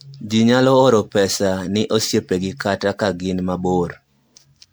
ji nyalo oro pesa ni osiepegi kata ka gin mabor